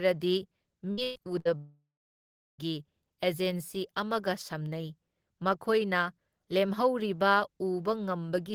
ꯈꯔꯗꯤ ꯃꯤꯠ ꯎꯗꯕ ꯑꯦꯖꯦꯟꯁꯤ ꯑꯃꯒ ꯁꯝꯅꯩ, ꯃꯈꯣꯢꯅ ꯂꯦꯝꯍꯧꯔꯤꯕ ꯎꯕ ꯉꯝꯕꯒꯤ